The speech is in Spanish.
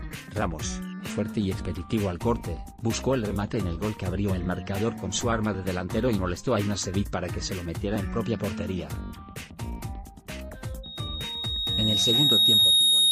Ramos, fuerte y expeditivo al corte, buscó el remate en el gol que abrió el marcador con su arma de delantero y molestó a Inasevic para que se lo metiera en propia portería. En el segundo tiempo tuvo algún